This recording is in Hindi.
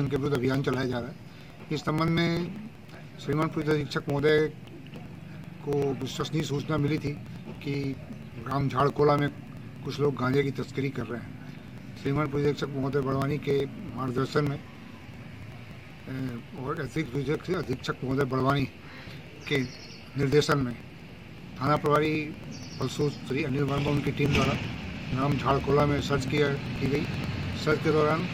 हैं उनके विरुद्ध अभियान चलाया जा रहा है इस संबंध में श्रीमान पुलिस अधीक्षक महोदय को विश्वसनीय सूचना मिली थी कि ग्राम झाड़कोला में कुछ लोग गांजे की तस्करी कर रहे हैं श्रीमान पुलिस अधीक्षक महोदय बड़वानी के मार्गदर्शन में और अतिरिक्त अधीक्षक महोदय बड़वानी के निर्देशन में थाना प्रभारी फलसूर श्री अनिल वर्मा उनकी टीम द्वारा ग्राम झाड़कोला में सर्च किया की गई सर्च के दौरान